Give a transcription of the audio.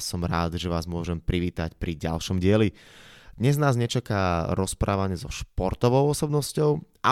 som rád, že vás môžem privítať pri ďalšom dieli. Dnes nás nečaká rozprávanie so športovou osobnosťou,